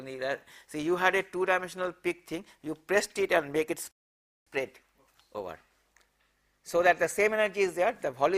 only that see you had a two dimensional peak thing you pressed it and make it spread over so that the same energy is there the volume